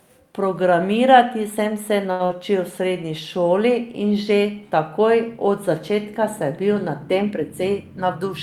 Programirati sem se naučil v srednji šoli in že takoj od začetka sem bil nad tem precej navdušen.